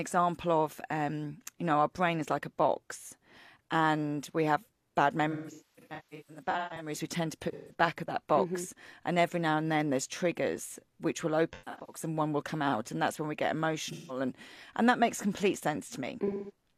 example of um, you know our brain is like a box, and we have bad memories and good memories and the bad memories we tend to put back of that box mm-hmm. and every now and then there's triggers which will open that box and one will come out and that's when we get emotional and and that makes complete sense to me